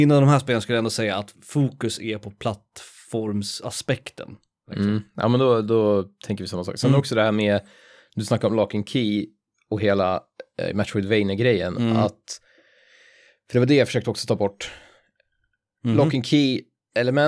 mina av de här spelen skulle jag ändå säga att fokus är på plattformsaspekten. Liksom. Mm. Ja, men då, då tänker vi samma sak. Sen mm. också det här med, du snackar om lock Laken Key och hela eh, Metroidvania-grejen. Mm. Att, för det var det jag försökte också ta bort. Mm. Lock and key-element